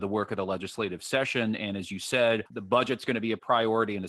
the work of the legislative session. And as you said, the budget's going to be a priority, and